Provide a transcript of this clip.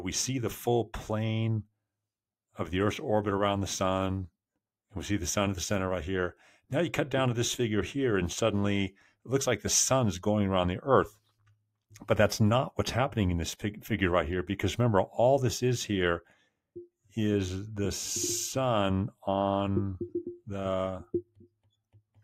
we see the full plane of the earth's orbit around the sun and we see the sun at the center right here. Now you cut down to this figure here and suddenly it looks like the sun is going around the earth. But that's not what's happening in this figure right here because remember all this is here is the sun on the